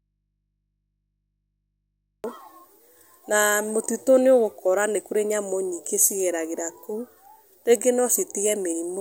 na mũtitũ nĩũgũkora nĩkũrĩ nyamũ nyingĩ cigeragĩra kũu, rĩngĩ no citige mĩrimũ